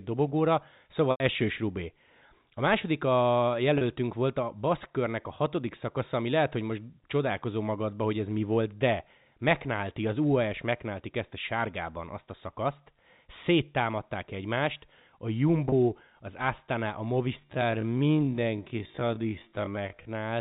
dobogóra, szóval esős Rubé. A második a jelöltünk volt a baszkörnek a hatodik szakasza, ami lehet, hogy most csodálkozom magadba, hogy ez mi volt, de McNulty, az UAS e McNulty kezdte sárgában azt a szakaszt, széttámadták egymást, a Jumbo, az Astana, a Movistar, mindenki szadiszta megnált